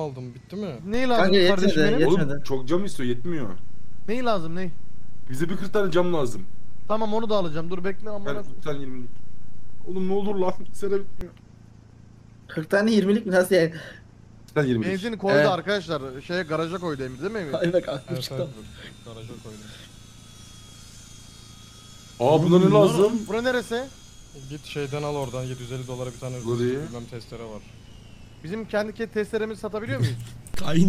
aldım bitti mi? Neyi lazım kanka, kardeşim yetmedi, benim? Yetmedi. Oğlum çok cam istiyor yetmiyor. Neyi lazım neyi? Bize bir 40 tane cam lazım. Tamam onu da alacağım. Dur bekle ama Yani 40 tane 20'lik. Oğlum ne olur lan sene bitmiyor. 40 tane 20'lik mi nasıl yani? 40 tane 20'lik. Benzini koydu Evet. arkadaşlar. Şeye garaja koydu Emre değil mi Emre? Hayır bak abi Evet, çıktı. Garaja koydum. Aa buna ne lazım? Bura neresi? Git şeyden al oradan 750 dolara bir tane Burayı. bilmem testere var. Bizim kendi ke- satabiliyor muyuz?